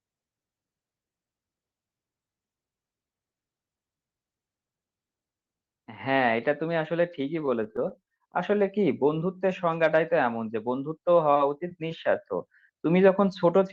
হ্যাঁ এটা তুমি আসলে ঠিকই বলেছো আসলে কি বন্ধুত্বের সংজ্ঞাটাই তো এমন যে বন্ধুত্ব হওয়া উচিত নিঃস্বার্থ তুমি যখন ছোট